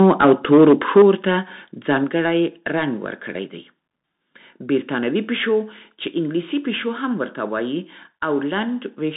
او تورو پښو ورته ځانګړی رنګ ورکړی. برتانوي پیشو- چې انګلیسي پیشو هم ورته وایي او لنډ